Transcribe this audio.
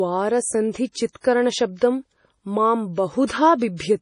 द्वारसन्धिचीत्करणशब्दं मां बहुधा बिभ्यति।